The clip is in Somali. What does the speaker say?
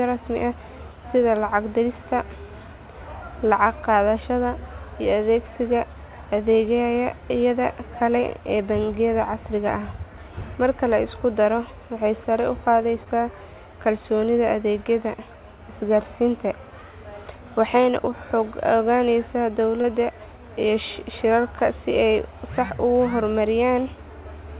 rasmi ah sida lacag dirista, lacag qaadashada, iyo adeegsiga adeegyada kale ee bangiyada casriga ah. Marka la isku daro, waxay sare u qaadaysaa kalsoonida adeegyada isgaarsiinta, waxayna u oggolaanaysaa dowladda iyo shirkadaha in ay si sax ah u maareeyaan